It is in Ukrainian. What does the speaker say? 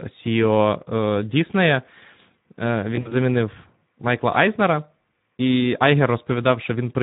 CEO Діснея, він замінив Майкла Айзнера. І Айгер розповідав, що він